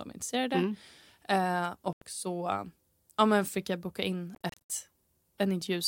de är intresserade. Mm. Uh, och så ja, men fick jag boka in ett, en intervju